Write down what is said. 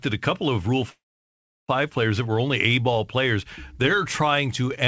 a couple of Rule Five players that were only A-ball players. They're trying to